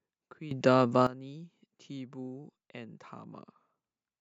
Keeravani Tipu and Tharman